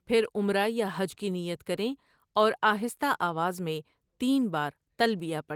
پھر عمرہ یا حج کی نیت کریں ،اور آہستہ آواز میں تین بار تلبیہ